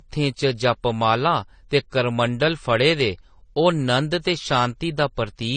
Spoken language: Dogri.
हत्थें च जप माला ते करमंडल फड़े दे, ओह्‌‌ नंद ते शान्ति दा प्रतीक